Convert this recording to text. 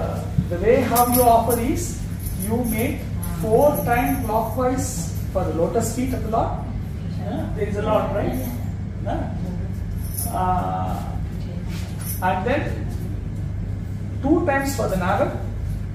the way how you offer is, you make four times clockwise for the lotus feet of the Lord. Yeah? Uh, there is a lot, right? Uh, and then 2 times for the narrow